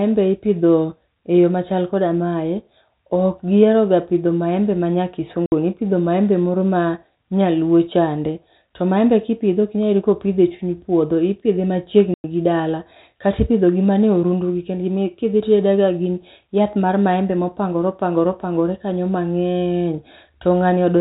maembe ipidho e yo machal koda mae. Ok giheroga pidho maembe ma nya kisunguni, ipidho maembe moro ma nyaluo chande, to maembe kipidho ok inya yudo kopidh e chuny puodho. Ipidhe machiegni gi dala. Kata ipidhogi mana e orundugi kendgi, kidhi tiyudo ka gin yath mar maembe mopangore opangore opangore kanyo mang'eny. To ng'ani odoyo